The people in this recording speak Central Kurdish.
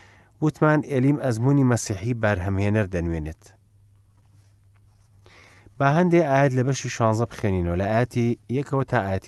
وتمان ئێلیم ئەزمموی مەسیحی بارهەمهێنەر دەنوێنێت با هەندێک ئاەت لە بەشی شانزە بخێنینەوە لە ئاتی یەکەوە تا ئاەتی